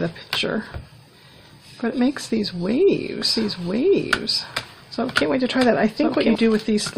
the picture, but it makes these waves. So can't wait to try that. I think what you do with these